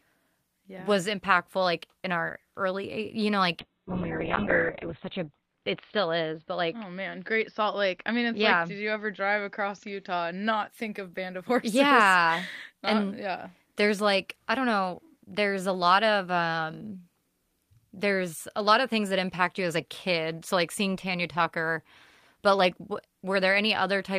yeah. was impactful like in our early you know like when we were younger it was such a it still is but like oh man great salt lake i mean it's yeah. like did you ever drive across utah and not think of band of horses yeah not, and yeah there's like i don't know there's a lot of um there's a lot of things that impact you as a kid. So like seeing Tanya Tucker, but like w- were there any other types